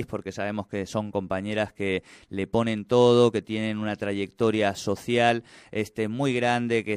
porque sabemos que son compañeras que le ponen todo, que tienen una trayectoria social este, muy grande, que